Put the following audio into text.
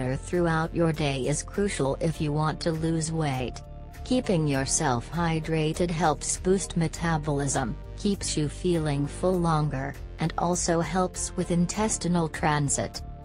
throughout your day is crucial if you want to lose weight. Keeping yourself hydrated helps boost metabolism, keeps you feeling full longer, and also helps with intestinal transit.